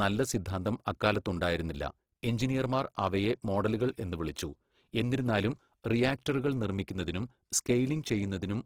നല്ല സിദ്ധാന്തം അക്കാലത്ത് ഉണ്ടായിരുന്നില്ല, എഞ്ചിനീയർമാർ അവയെ മോഡലുകൾ എന്ന് വിളിച്ചു, എന്നിരുന്നാലും റിയാക്ടറുകൾ നിർമ്മിക്കുന്നതിനും സ്കെയിലിംഗ് ചെയ്യുന്നതിനും